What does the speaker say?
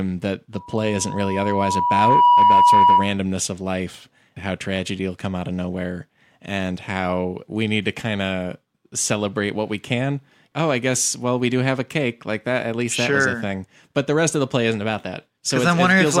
that the play isn't really otherwise about, about sort of the randomness of life, how tragedy will come out of nowhere, and how we need to kind of celebrate what we can. Oh, I guess, well, we do have a cake like that. At least that sure. was a thing. But the rest of the play isn't about that. So it, I'm wondering it feels if,